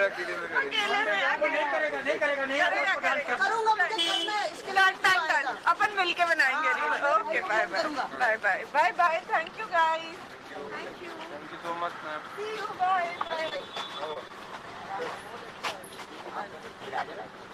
अकेले में अकेले में नहीं करेगा नहीं करेगा नहीं करेगा करूंगा मैं इसके लिए टाइम अपन मिलके बनाएंगे okay bye bye bye bye bye bye thank you guys thank you thank you so much ma'am see you bye bye